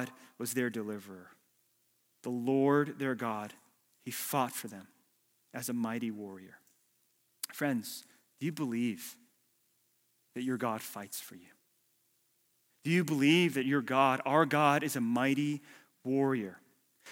was their deliverer. The Lord their God, He fought for them as a mighty warrior. Friends, do you believe that your God fights for you? Do you believe that your God, our God, is a mighty warrior?